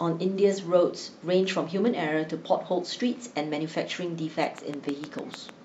on India's roads range from human error to potholed streets and manufacturing defects in vehicles